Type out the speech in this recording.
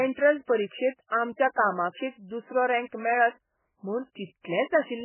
entrance परिक्षेंत आमच्या कामाक्षीक दुसरो रँक मेळत म्हूण चितलेंच नाशिल्लें